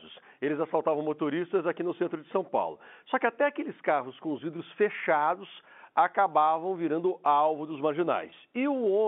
eles assaltavam motoristas aqui no centro de São Paulo. Só que até aqueles carros com os vidros fechados, acabavam virando alvo dos marginais. E o